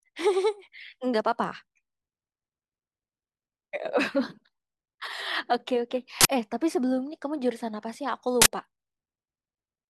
Nggak apa-apa. Oke, oke. Eh, tapi sebelumnya kamu jurusan apa sih? Aku lupa.